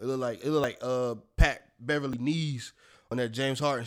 It looked like it looked like uh Pat Beverley knees on that James Harden